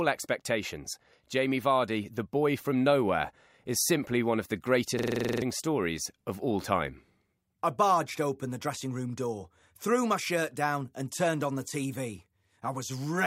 expectations, Jamie Vardy, the boy from nowhere, is simply one of the greatest stories of all time. I barged open the dressing room door threw my shirt down, and turned on the TV. I was